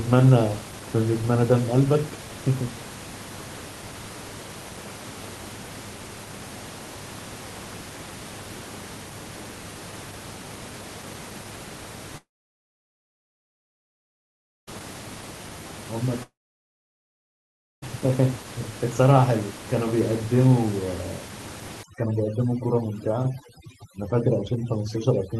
تتمنى كنت تتمنى دم قلبك هما كانوا الصراحة حلو كانوا بيقدموا كانوا بيقدموا كرة ممتعة أنا فاكر 2015 2016